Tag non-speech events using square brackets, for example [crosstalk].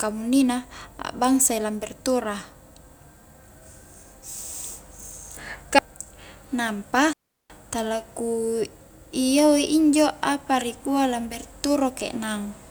kamunnina a'bangsai lamber turah [laughs] nampa tala ku iyoi injo apa rikua lamber turo ke'nang